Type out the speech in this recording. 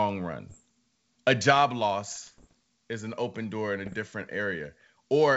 long run. A job loss is an open door in a different area, or